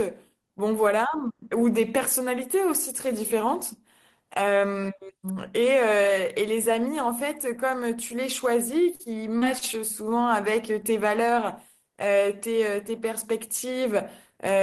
Bon, voilà. Ou des personnalités aussi très différentes. Euh, et, euh, et les amis, en fait, comme tu les choisis, qui matchent souvent avec tes valeurs, euh, tes, euh, tes perspectives,